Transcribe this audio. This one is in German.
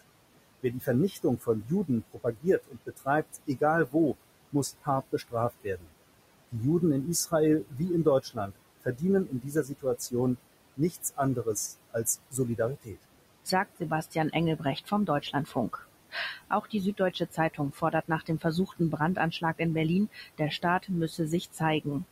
Wer die Vernichtung von Juden propagiert und betreibt, egal wo, muss hart bestraft werden. Die Juden in Israel wie in Deutschland verdienen in dieser Situation nichts anderes als Solidarität, sagt Sebastian Engelbrecht vom Deutschlandfunk. Auch die Süddeutsche Zeitung fordert nach dem versuchten Brandanschlag in Berlin, der Staat müsse sich zeigen.